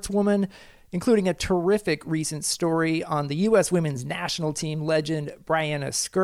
Sportswoman, including a terrific recent story on the U.S. women's national team legend, Briana